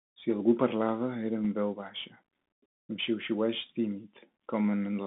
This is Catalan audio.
Si algú parlava, era en veu baixa, amb xiuxiueig tímid, com en